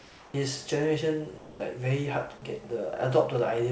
his generation like very hard to get the adopt to the idea